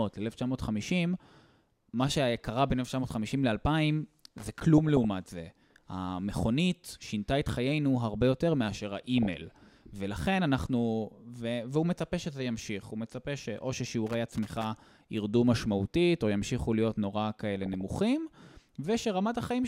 ל-1950, מה שקרה בין 1950 ל-2000 זה כלום לעומת זה. המכונית שינתה את חיינו הרבה יותר מאשר האימייל. ולכן אנחנו, ו, והוא מצפה שזה ימשיך, הוא מצפה שאו ששיעורי הצמיחה ירדו משמעותית, או ימשיכו להיות נורא כאלה נמוכים, ושרמת החיים